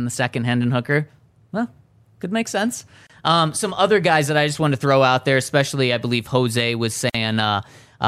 the second, Hendon Hooker. Well, could make sense. Um, some other guys that I just want to throw out there, especially I believe Jose was saying uh,